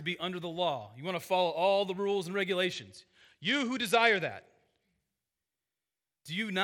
be under the law, you want to follow all the rules and regulations, you who desire that, do you